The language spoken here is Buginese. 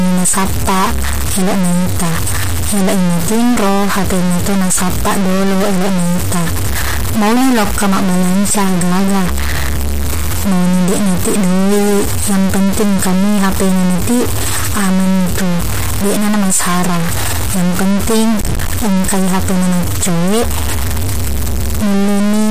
nasappaq, eloq naita. Eloq i matinro, HPna to nasappa doloq eloq naita. Mauni lokka mabbalanca aga-aga, mauni deqna tiq doiq, yang penting engka moi HPna natiq, amannitu. Deqna na masara. Yang penting engkai HPna maccoeq, mulleni